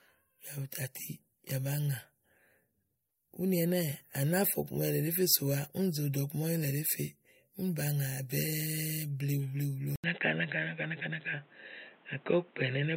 bìà bù tà tiì, bìà ba nà úni ɛnɛ́ɛ̀, à nàáa fè ɔkuma ɔwɔ yilɛ ɖèé fe sòwa úni zòo dò ɔku ma úni yilɛ ɖèé feè. únì nàa ŋà bɛ̀ɛ blèwù blèwù blèwù náka náka náka náka gàké ɔ̀kpɛ̀ nɛnɛ̀